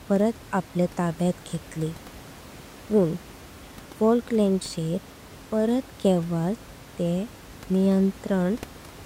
परत आपल्या ताब्यान। घेतली पण फॉकलंड चेर परत कॕवाच ते। नियंत्रण